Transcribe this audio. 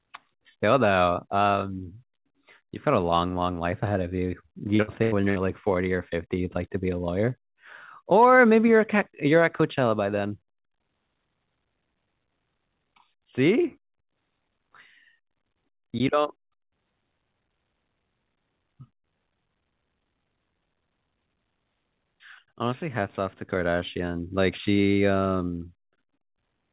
still though, um, you've got a long, long life ahead of you. You don't think when you're like 40 or 50 you'd like to be a lawyer? Or maybe you're a ca you're at Coachella by then. See? You don't honestly hats off to Kardashian. Like she um